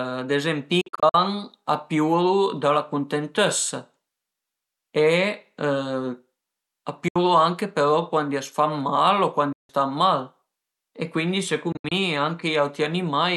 ezempi i can a piuru da la cuntentëssa e a piuru anche però cuandi a së fan mal o cuandi stan mal e cuindi secund mi anche d'autri animal